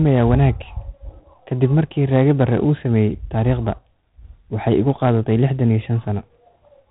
dareemayaa wanaag, ka dib markii Rage Bare uu sameeyay taariikhda waxay igu qaadatay lixdaan iyo shaan sano.